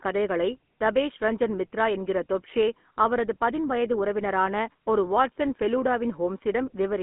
கதைகளை தபேஷ் ரஞ்சன் மித்ரா என்கிற தொப்ஷே, அவரது பதின்வயது உறவினரான, ஒரு வாட்சன் ஃபெலுடாவின் ஹோம்ஸிடம்